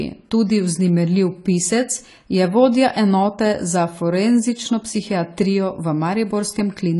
tudi vznemirljiv pisec, je vodja enote za forenzično psihiatrijo v mariborskem